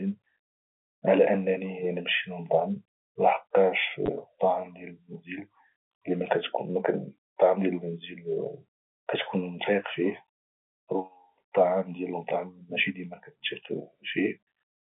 على انني نمشي للمطعم لحقاش الطعام ديال المنزل اللي ما كاتكون ثايق فيه الطعم ديال المطعم ماشي ديما كتيق فيه